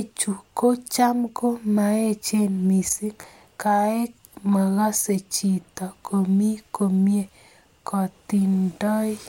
chu ko cham ko maechen mising, kaek makasechito komii komie kotindoi.